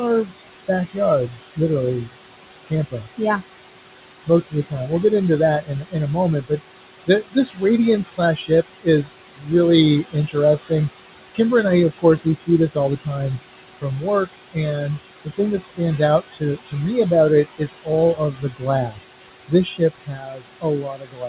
our backyard, literally, Tampa. Yeah. Most of the time, we'll get into that in in a moment. But the, this Radiance class ship is really interesting. Kimber and I, of course, we see this all the time from work, and the thing that stands out to to me about it is all of the glass. This ship has a lot of glass.